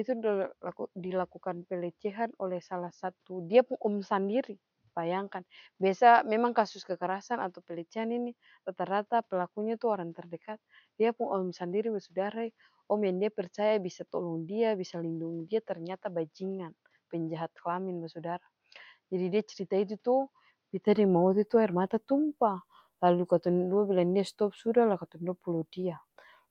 itu dilakukan pelecehan oleh salah satu dia pung om sandiri, bayangkan biasa memang kasus kekerasan atau pelecehan ini rata-rata pelakunya orang terdekat, dia pung om sandiri basudarae, om yang dia percaya bisa tolong dia bisa lindungi dia ternyata bajingan, penjahat kelamin basudara, jadi dia crita itu to beta deng ma ote aer mata tumpa, lalu katong dia bilang dia stop suda lah katong dua polo dia,